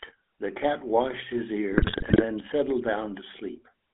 the cat washed his ears and then settled down to sleep.